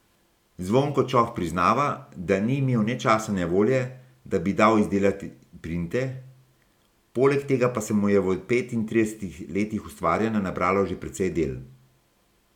Zvonko Čoh priznava, da ni imel ne časa ne volje, da bi dal izdelati printe, poleg tega pa se mu je v petintridesetih letih ustvarjanja nabralo že precej del.